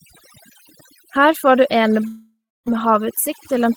Her får du enebolig med havutsikt til en